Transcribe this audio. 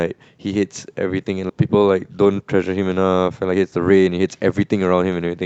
like he hates everything people like don't treasure him enough and he hates the rain hates everything around him and everything